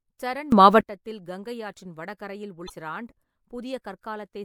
சரண் மாவட்டத்தில் கங்கை ஆற்றின் வடகரையில் உள்ள சிராண்ட், புதிய கற்காலத்தைச்